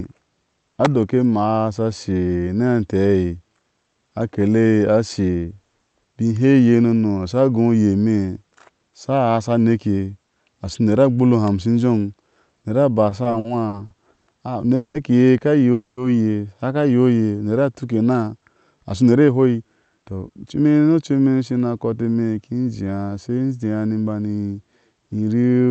adoki e maá asha she ni antɛei akele iye ashe? Im bik hɛi iyɔ nomɔ asha gó oye ime? Asha aasha aneke ashau unera gbuloham shim joŋe uner basha anwa a uneke iye aka yea o oye aha yea o oye uner a tuke ina a shi u nere hoi tɔ u reme ni ocui ime isina kɔti eme ikin jeea shei in jeea ni e bani irii